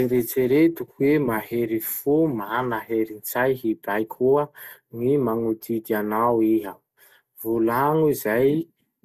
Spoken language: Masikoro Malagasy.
Eritsereto hoe mahery fo mana herintsay hibaikoa gny magnodidy anao iha. Volagno zay